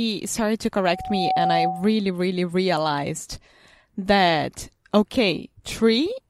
he started to correct me and I really really realized that okay, 3